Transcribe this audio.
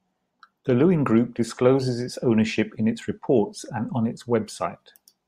The Lewin Group discloses its ownership in its reports and on its web site.